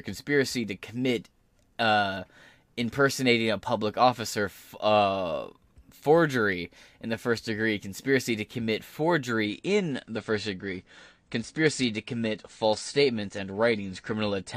conspiracy to commit, uh, impersonating a public officer, f- uh, forgery in the first degree, conspiracy to commit forgery in the first degree, conspiracy to commit false statements and writings, criminal